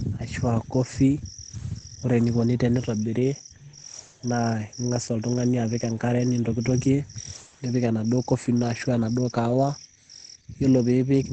ashuua coffee ore eneikoni teneitobiri naa ing'as oltung'ani apik enkare nintokitokie nipik enaduoo kaawa iyiolo piipik